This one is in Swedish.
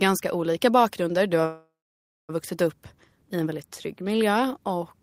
ganska olika bakgrunder. Du har vuxit upp i en väldigt trygg miljö och